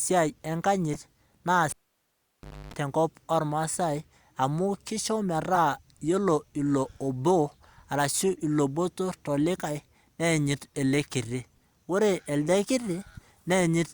esiai enakanyit naa tenkop irmasai amu keisho metaa yiolo ilo obo motor tolikae nayanyit ele kiti ore elde kiti nayanyit